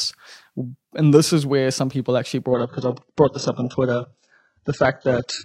And this is where some people actually brought up because I brought this up on Twitter, the fact that